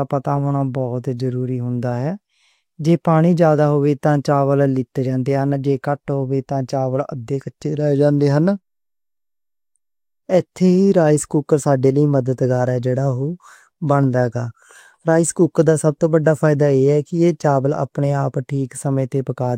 پتہ ہونا بہت ضروری ہوندا ہے۔ پانی زیادہ ہووے تاں چاول لتّ جان دے نے، جے گھٹ ہووے تاں چاول ادّھے کچے رہ جان دے نے۔ ایتھے ہی رائس کوکر ساڈے لئی مددگار ہے، جڑا بن دا ہے گا۔ رائس کوکر دا سب توں وڈا فائدہ ایہ ہے کہ ایہ چاول اپنے آپ ٹھیک سمے تے پکا